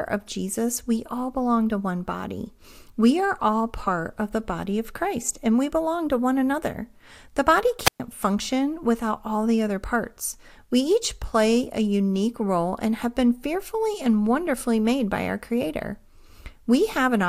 of Jesus, we all belong to one body. We are all part of the body of Christ and we belong to one another. The body can't function without all the other parts. We each play a unique role and have been fearfully and wonderfully made by our Creator. We have an